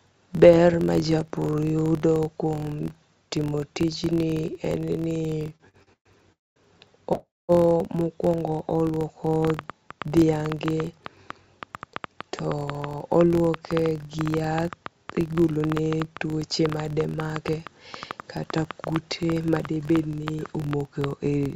Ber ma japur yudo kuom timo tijni en ni o mokwongo oluoko dhiange .To oluoke gi yath dhi golone tuoche ma demake kata kute ma debed ni omoko e dende